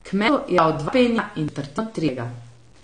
Kmetu je dal dva penija in četrtino tretjega.